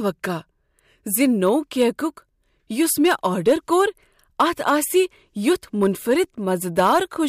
توقع زِ نوٚو کیک یُس مےٚ آرڈر کوٚر اتھ آسِہ یتھ منفرد مزٕ دار